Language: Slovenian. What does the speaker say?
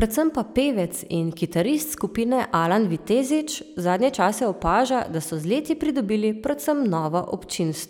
Predvsem pa pevec in kitarist skupine Alan Vitezič zadnje čase opaža, da so z leti pridobili predvsem novo občinstvo.